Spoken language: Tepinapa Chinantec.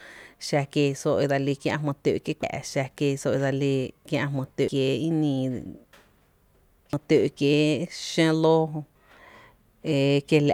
xa quesso e dseli kiä’ jmy tǿǿ’ kiee’ kuⱥ iⱥⱥ’, kiä jmy tǿǿ’ kiee’ i nii, kiä tǿǿ’ kiee’ xǿǿ lóó e kielaa’